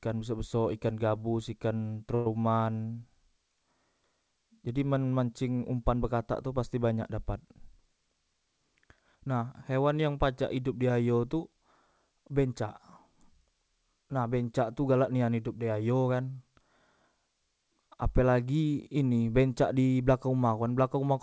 ikan besok besok ikan gabos ikan pruman jadi men manceng umpan bekatak tu pasti banyak dapat nah hewan yang pacak edop di ayo tu bencak nah bencak tu galak nian edop di ayo kan ape lagi ini bencak di belakang uma ku kan belakang uma ku